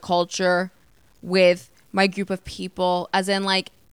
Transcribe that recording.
culture, with my group of people, as in like